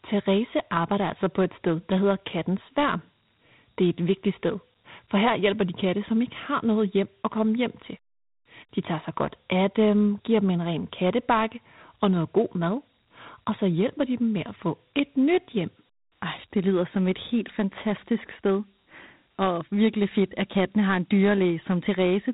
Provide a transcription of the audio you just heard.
Therese arbejder altså på et sted, der hedder Kattens Værn. Det er et vigtigt sted, for her hjælper de katte, som ikke har noget hjem at komme hjem til. De tager sig godt af dem, giver dem en ren kattebakke og noget god mad, og så hjælper de dem med at få et nyt hjem. Ej, det lyder som et helt fantastisk sted. Og virkelig fedt, at kattene har en dyrlæge som Therese